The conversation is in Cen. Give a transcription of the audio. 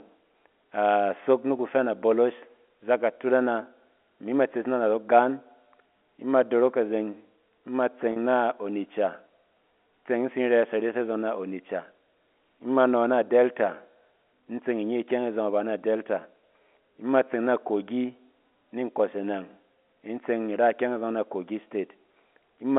A sok ni kufɛn abolosh zak atut ana imi ma tsees na narↄ gaan. Ima dorok azeng ima tseng na onitsha, tseng in tsin rɛs ares azↄng na onitsha. Ima nↄ na delta, in tseng inye kyɛng e zↄng a ba na delta. ima tseng e zↄng na kogi state. Ima